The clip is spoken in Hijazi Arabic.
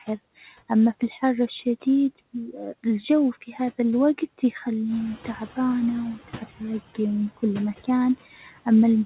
أما في الحر الشديد الجو في هذا الوجت يخليني تعبانة، و أتعرج من كل مكان، أما